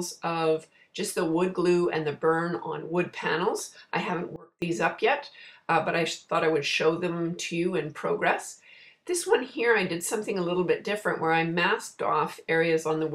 of just the wood glue and the burn on wood panels. I haven't worked these up yet, uh, but I thought I would show them to you in progress. This one here, I did something a little bit different where I masked off areas on the